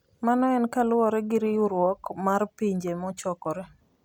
Mano en kaluwore gi riwruok mar Pinje Mochokore.